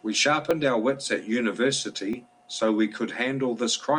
We sharpened our wits at university so we could handle this